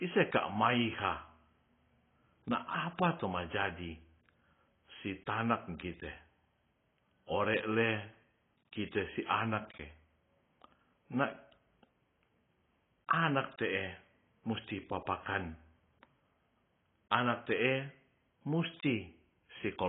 maiha na'apa tomajadi sitanak ing'kite ore'le kite si anak he nak anak te'e musti papakan anak te'e musti sikolan